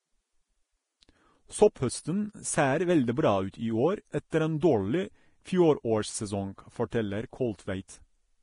- Sopphøsten ser veldig bra ut i år, etter en dårlig fjorårssesong, forteller Kolltveit.